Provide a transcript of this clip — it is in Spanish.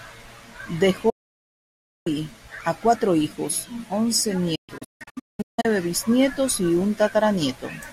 curso